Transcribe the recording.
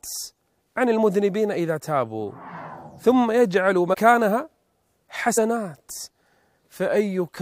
عن المذنبين إذا تابوا ثم يجعل مكانها حسنات فأي